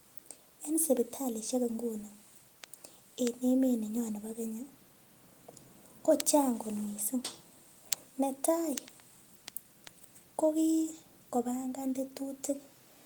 eng sipitalishek inguni ing emet nenyoo nepo Kenya ko chang kot mising netai ko kikopangan tetutik